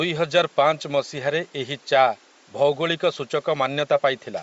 ଦୁଇହଜାରପାଞ୍ଚ ମସିହା ରେ ଏହି ଚା ଭୌଗୋଳିକ ସୂଚକ ମାନ୍ୟତା ପାଇଥିଲା ।